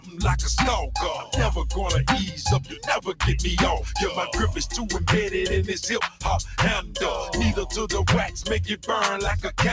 like a snow guard. Never gonna ease up. You never get me off. Yeah, my grip is too embedded in this hip hop handle. Needle to the wax, make it burn like a